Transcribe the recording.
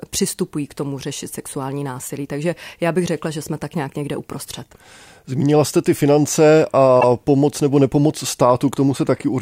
přistupují k tomu řešit sexuální násilí. Takže já bych řekla, že jsme tak nějak někde uprostřed. Zmínila jste ty finance a pomoc nebo nepomoc státu, k tomu se taky